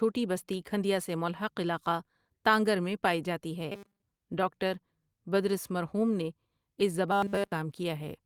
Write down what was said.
چھوٹی بستی کھندیا سے ملحق علاقہ تانگر میں پائی جاتی ہے ڈاکٹر بدرس مرحوم نے اس زبان پر کام کیا ہے